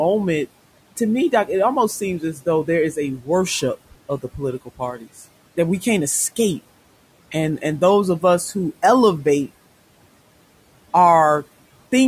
moment. To me, Doc, it almost seems as though there is a worship of the political parties that we can't escape. And and those of us who elevate our